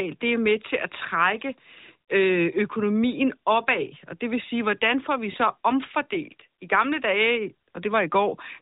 det er med til at trække øh, økonomien opad. Og det vil sige, hvordan får vi så omfordelt? I gamle dage, og det var i går,